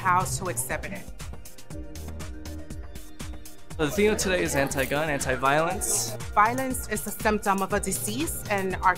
House to exhibit it. The theme of today is anti-gun, anti-violence. Violence is a symptom of a disease in our